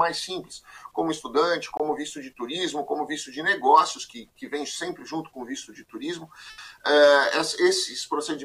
mais simples, como estudante, como visto de turismo, como visto de negócios, que, que vem sempre junto com o visto de turismo, eh, esses procedimentos